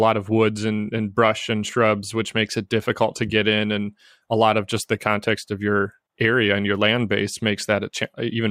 lot of woods and, and brush and shrubs which makes it difficult to get in and a lot of just the context of your area and your land base makes that a cha- even